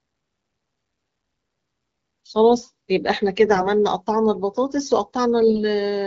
خلاص يبقى احنا كده عملنا قطعنا البطاطس وقطعنا ال-